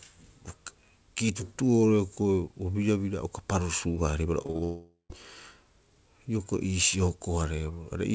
bo kiikitu'oo oo'ore hioko'i bo birabira uka parusuuhareba Hioko'i iisio hoko- hareeboroo are